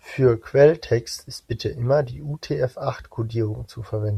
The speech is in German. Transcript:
Für Quelltext ist bitte immer die UTF-acht-Kodierung zu verwenden.